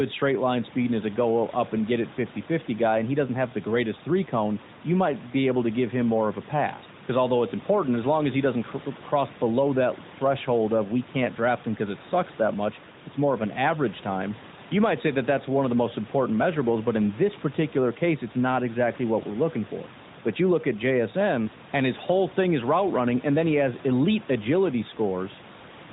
good straight line speed and is a go up and get it 50-50 guy, and he doesn't have the greatest three cone, you might be able to give him more of a pass. Because although it's important, as long as he doesn't cr- cross below that threshold of we can't draft him because it sucks that much, it's more of an average time. You might say that that's one of the most important measurables, but in this particular case, it's not exactly what we're looking for. But you look at JSN, and his whole thing is route running, and then he has elite agility scores,